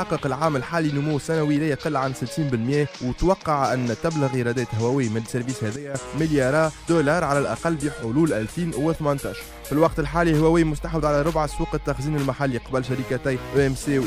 يحقق العام الحالي نمو سنوي لا يقل عن 60% وتوقع أن تبلغ إيرادات هواوي من السيرفيس هذايا مليارا دولار على الأقل بحلول 2018 في الوقت الحالي هواوي مستحوذ على ربع سوق التخزين المحلي قبل شركتي ام سي